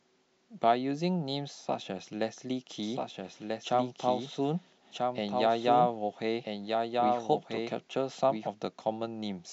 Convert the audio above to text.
By using Names such as Leslie Kee Cham Tao Soon and Yahya We Hope to capture Some of The Common Names